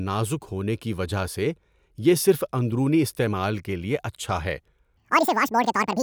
نازک ہونے کی وجہ سے، یہ صرف اندرونی استعمال کے لیے اچھا ہے اور اسے واش بورڈ کے طور پر بھی